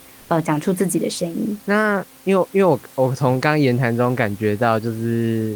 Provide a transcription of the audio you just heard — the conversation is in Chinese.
呃，讲出自己的声音。那因为因为我我从刚刚言谈中感觉到，就是